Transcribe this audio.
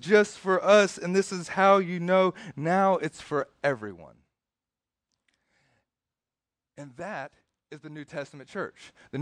just for us, and this is how you know now it's for everyone. And that is the New Testament church. The